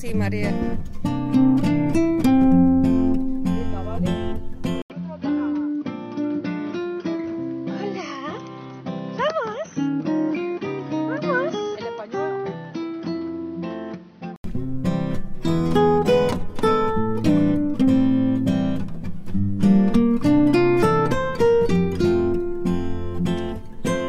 María. Hola. Vamos. Vamos. El español.